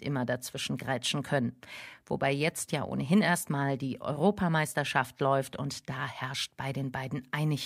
immer dazwischen grätschen können. Wobei jetzt ja ohnehin erstmal die Europameisterschaft läuft und da herrscht bei den beiden